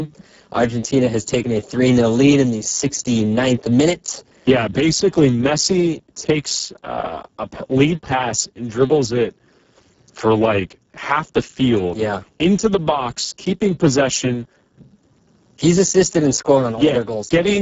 Argentina has taken a 3 0 lead in the 69th minute. Yeah, basically, Messi takes uh, a lead pass and dribbles it for like half the field yeah. into the box, keeping possession. He's assisted and scored on all yeah, their goals. Getting